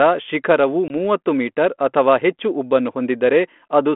ಶಿಖರವು ಮೂವತ್ತು ಮೀಟರ್ ಅಥವಾ ಹೆಚ್ಚು ಉಬ್ಬನ್ನು ಹೊಂದಿದ್ದರೆ ಅದು